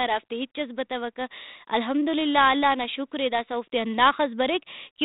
ہرافتے ہچس بتوکہ الحمد للہ اللہ نا شکرے داسہ اوفتے ہنداخس بریک کہ